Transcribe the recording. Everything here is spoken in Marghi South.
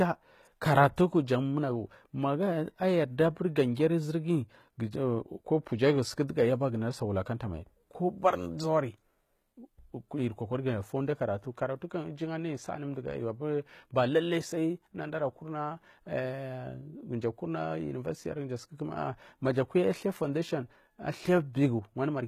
karatu ku jan munagu mapu ayardari gu a gyri zirgiyi ko upujatu dugu suka gyri kuja asa wulakaja mai kobari zau ari karatu kam iju jan anayi sa’ a anu mchi ba lalai sai du mdu ala kuna unwersity maja kuda thou foundation bigu wanu marghi